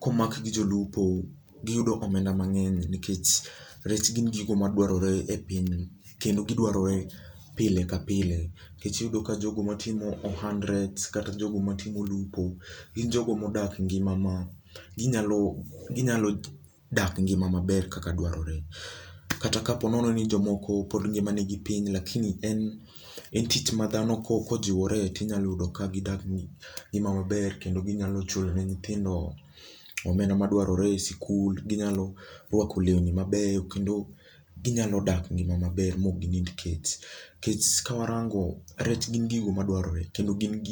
ka omak gi jolupo giyudo omenda mangény nikech rech gin gigo madwarore e piny. Kendo gidwarore pile ka pile. Nikech iyudo ka jogo matimo ohand rech, kata jogo matimo lupo, gin jogo ma odak ngima ma, ginyalo, ginyalo dak ngima maber kaka dwarore. Kata ka po nono ni jomoko pod ni mani gi piny lakini en en tich ma dhano ka ka ojiwore tinyalo yudo ka gidak ngima maber kendo ginyalo chulo ne nyithindo omenda ma dwarore ei sikul. Ginyalo rwako lewni mabeyo. Kendo ginyalo dak ngima maber ma ok ginind kech. Nikech ka warango rech gin gigo madwarore kendo gin